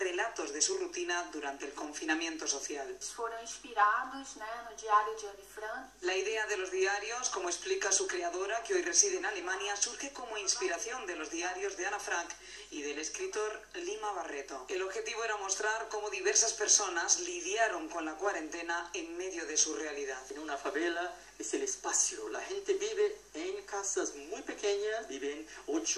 relatos de su rutina durante el confinamiento social. Fueron inspirados ¿no? el diario de Anne Frank. La idea de los diarios, como explica su creadora, que hoy reside en Alemania, surge como inspiración de los diarios de Ana Frank y del escritor Lima Barreto. El objetivo era mostrar cómo diversas personas lidiaron con la cuarentena en medio de su realidad. En una favela es el espacio, la gente vive en casas muy pequeñas, viven 8,